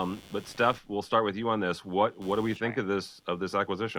Um, but Steph, we'll start with you on this. What what do we sure. think of this of this acquisition?